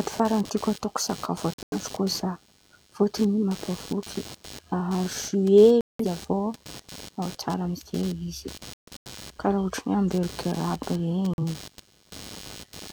faran̈y tiako sakafo atoandra kô za fôtiny in̈y mampavoky, aharo zio hely izy avy eo ao tsara amizay izy karàha ôtran̈y oe ambergera àby ren̈y,